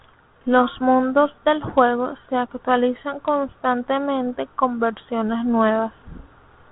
Los mundos del juego se actualizan constantemente con versiones nuevas.